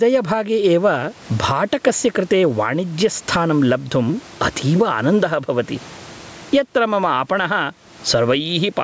हृदयभागे एव भाटकस्य कृते वाणिज्यस्थानं लब्धुम् अतीव आनन्दः भवति, यत्र मम आपणः सर्वैः